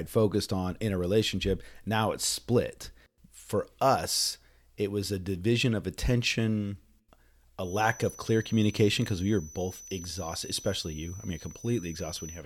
focused on in a relationship. Now it's split. For us, it was a division of attention, a lack of clear communication because we were both exhausted, especially you. I mean, completely exhausted when you have